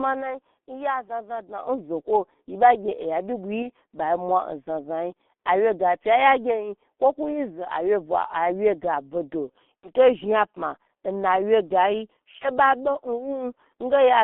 manayi nya zazadna zokwo ye ba gye oya byi bugyi ba mwa nzaza i awye ga nya gye yi kwo kwuyi zo awye go boda boto zhapa na wye ga yi she ba be nwun nge ya